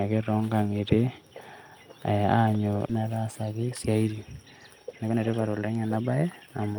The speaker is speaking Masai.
ake too nkang'itie aanyu metaasaki siaitin. Neeeku ene tipat oleng' ena baye amu